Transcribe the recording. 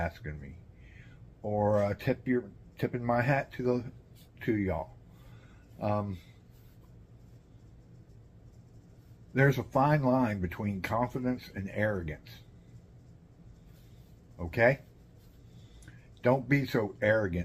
asking me or tip your tipping my hat to the to y'all. Um, there's a fine line between confidence and arrogance. Okay? Don't be so arrogant